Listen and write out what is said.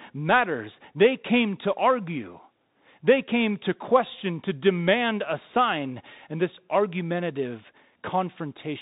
matters. They came to argue, they came to question, to demand a sign. And this argumentative confrontation,